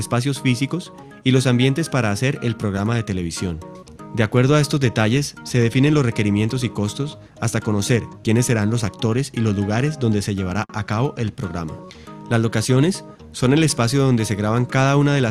espacios físicos y los ambientes para hacer el programa de televisión. De acuerdo a estos detalles, se definen los requerimientos y costos hasta conocer quiénes serán los actores y los lugares donde se llevará a cabo el programa. Las locaciones son el espacio donde se graban cada una de las